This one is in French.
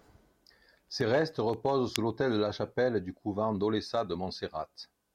Ses restes reposent sous l'autel de la chapelle du couvent d'Olesa de Montserrat.